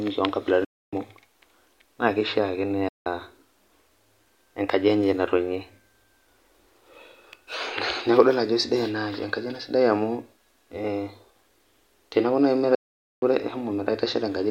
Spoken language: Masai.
onkabilaritin kumok, na keishaa ake neeta enkaji enye natonie. Neeku idol ajo sidai enkaji ena sidai amu eh teneeku nai matejo ishomo metaa itesheta enkaji